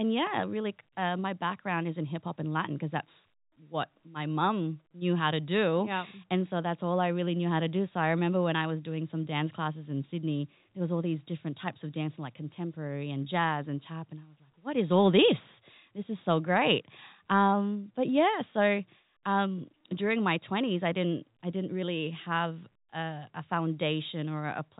and yeah, really, uh, my background is in hip hop and Latin because that's what my mom knew how to do. Yeah. And so that's all I really knew how to do. So I remember when I was doing some dance classes in Sydney, there was all these different types of dancing like contemporary and jazz and tap and I was like, what is all this? This is so great. Um, but yeah, so um, during my 20s, I didn't I didn't really have a, a foundation or a, a